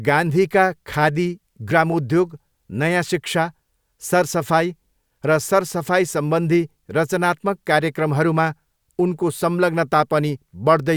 गान्धीका खादी, ग्रामोद्योग, नयाँ शिक्षा, सरसफाइ र सरसफाइसम्बन्धी रचनात्मक कार्यक्रमहरूमा उनको संलग्नता पनि बढ्दै